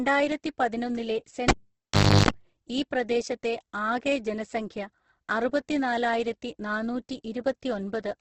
രണ്ടായിരത്തിപതിനൊന്നിലെ census ഈ പ്രദേശത്തെ ആകെ ജനസംഖ്യ അറുപത്തിനാലായിരത്തിനാന്നൂറ്റിഇരുപത്തിഒൻപത്